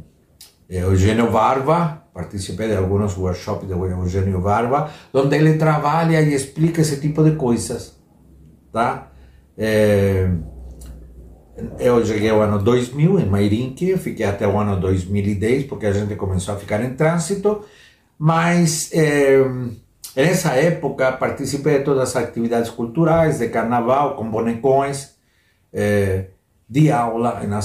eh, Eugênio Barba, participei de alguns workshops de Eugênio Barba, onde ele trabalha e explica esse tipo de coisas, tá? Eh, eu cheguei ao ano 2000 em Mairinque, fiquei até o ano 2010, porque a gente começou a ficar em trânsito, mas é, eh, nessa época participei de todas as atividades culturais, de carnaval, com bonecões, é, eh, de aula nas